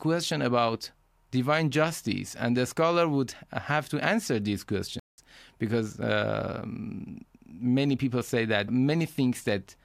question about divine justice and the scholar would have to answer these questions because uh, many people say that many things that